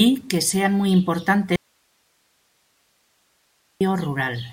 que sean muy importantes medio rural.